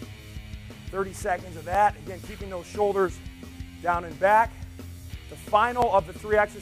30 seconds of that. Again, keeping those shoulders down and back. The final of the three